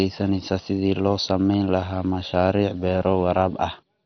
gaysanaysaa sidii loo samayn lahaa mashaariic beero waraab ah.